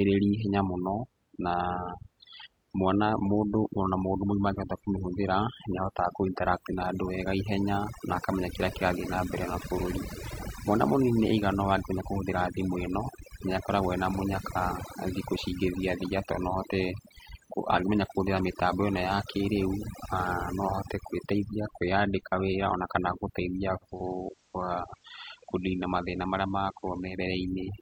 ndũmĩrĩri ihenya mũno, na ona mũndũ mũgima angĩhota kũmĩhũthĩra nĩ ahotaga kũ interact na andũ aingĩ ihenya na akamenya kĩrĩa kĩrathiĩ na mbere ona bũrũri. Mwana mũnini aigana ũũ angĩmenya kũhũthĩra thimũ ĩno nĩ akoragwo ena mũnyaka thikũ cingĩthiathia tondũ no ahote angĩmenya kũhũthĩra mĩtambo ĩno ya kĩrĩu, no ahote gwĩteithia, kwĩandĩka wĩra ona kana gũteithia kũnina mathĩna marĩa makorwo me mbere-inĩ.